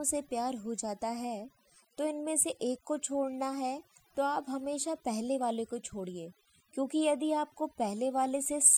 से प्यार हो जाता है तो इनमें से एक को छोड़ना है तो आप हमेशा पहले वाले को छोड़िए क्योंकि यदि आपको पहले वाले से